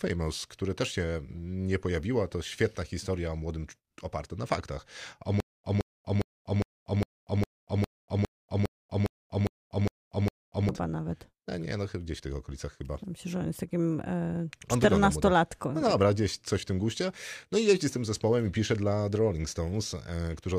Famous, które też się mm, nie pojawiła, to świetna historia o młodym oparte na faktach. O młodym chyba nawet. Nie, no nie, no gdzieś w tych okolicach chyba. Myślę, że on jest takim e, 14-latką. No dobra, gdzieś coś w tym guście. No i jeździ z tym zespołem i pisze dla The Rolling Stones, e, którzy